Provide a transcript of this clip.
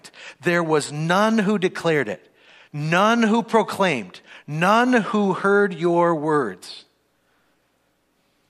There was none who declared it, none who proclaimed, none who heard your words.